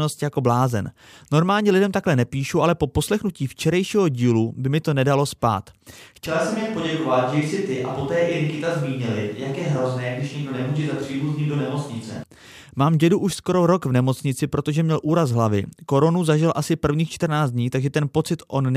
jako blázen. Normálně lidem takhle nepíšu, ale po poslechnutí včerejšího dílu by mi to nedalo spát. Chtěla jsem jen poděkovat, že jsi ty a poté i Nikita zmínili, jak je hrozné, když někdo nemůže za příbuzným do nemocnice. Mám dědu už skoro rok v nemocnici, protože měl úraz hlavy. Koronu zažil asi prvních 14 dní, takže ten pocit on